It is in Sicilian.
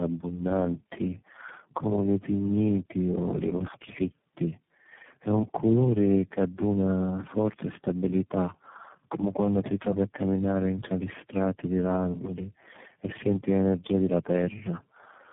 e abbunnanti, comu li pigniti o li voschi fitti. E' un culuri ca duna forza e stabilità, comu quannu ti trovi a caminari ntra li strati di l’àrvuli e senti l’energìa di la terra.